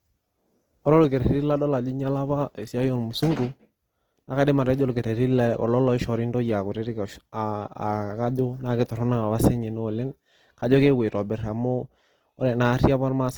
Ore orkereti ladol ajo inyiala apa esiai ormusungu , naa kaidim atejo orkereti le kulo loishoori ntoyie aa kutiti aa kajo kitoronok apa sininye inaoleng , kajo keewuo aitobir amu ore naari apa irmaasae